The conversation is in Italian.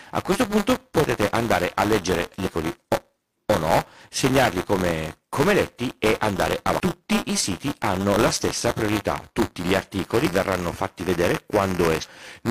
A questo punto potete andare a leggere gli articoli o, o no, segnarli come, come letti e andare Tutti i siti hanno la stessa priorità, tutti gli articoli verranno fatti vedere quando